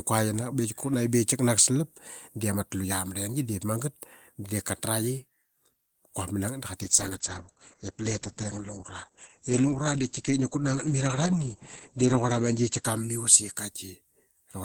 ba ip vep ba qa siquat de qiknak salapde ama tlu qia ma rlengi. Diip magat da qatarqi qa quapmana ngat da qa tisangat savukip lep tateng ma lungra. I lungra de qatika ngi kut na ngat mai ra qarlani de ra quarl ama gi qatki raquarl